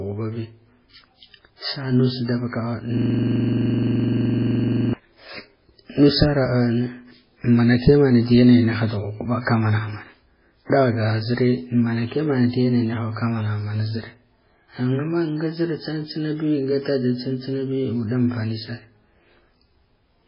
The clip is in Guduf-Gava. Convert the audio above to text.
ghuɓghuɓabi sa hus da vakaha nasara nihi munake mana digene niha da ghuɓghuɓ ka manaham ana daligaha zire manake mana diyene ni ho ka manaha mana zir an nga zir tsina tse ina bi nga dada tsin tsinabi ɗa ampani sar